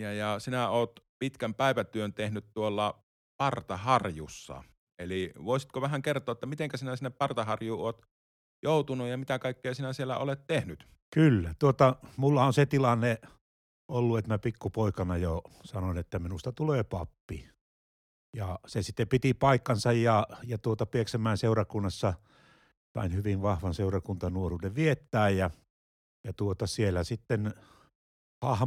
ja, ja sinä oot pitkän päivätyön tehnyt tuolla Partaharjussa. Eli voisitko vähän kertoa, että miten sinä sinne Partaharjuun oot joutunut ja mitä kaikkea sinä siellä olet tehnyt? Kyllä. Tuota, mulla on se tilanne ollut, että mä pikkupoikana jo sanoin, että minusta tulee pappi. Ja se sitten piti paikkansa ja, ja tuota Pieksämään seurakunnassa sain hyvin vahvan seurakuntanuoruuden viettää ja, ja tuota siellä sitten